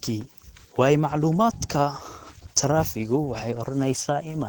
way macluumaadka taraafiggu waxay odhanaysaa iman